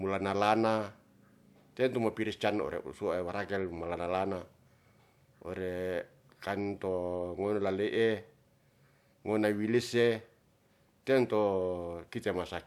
mula nalana teto mo piris ca'no re wu suwa wa ragel ma lana lana ore kan to ngole la le'e, ngonay wilisye ten to kite masaki